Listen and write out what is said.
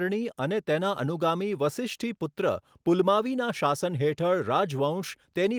અને તેના અનુગામી વસિષ્ઠીપુત્ર પુલમાવીના શાસન હેઠળ રાજવંશ તેની